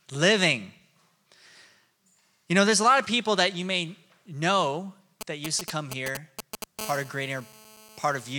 living? You know, there's a lot of people that you may know that used to come here, part of greener, part of youth